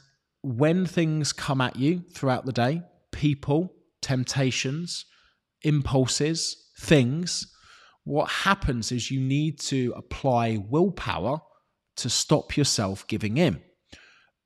when things come at you throughout the day, people, temptations, impulses, things, what happens is you need to apply willpower to stop yourself giving in.